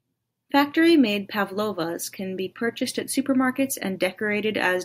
Factory-made pavlovas can be purchased at supermarkets and decorated as